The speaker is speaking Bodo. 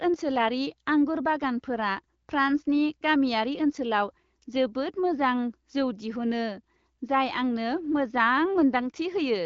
ओनसोलारि आंगुर बागानफोरा फ्रान्सनि गामियारि ओनसोलाव जोबोद मोजां जौ दिहुनो, जाय आंनो मोजां मोन्दांथि होयो।